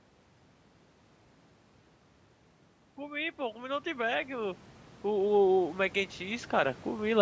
Comi, pô, comi no Outback o, o, o, o mac and cheese, cara. Comi